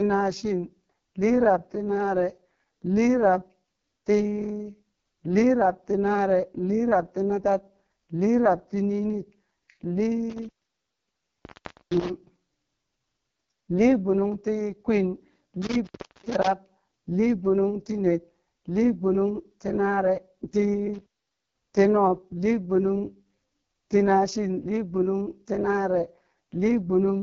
liirabtinare liirabti liirabtinare, liirabtinatad, liirabtininit, lii- liigbunungtikwin, liigbunungtined, liigbunungtinare, tii- tinub, liigbunungtinashin, liigbunungtinare,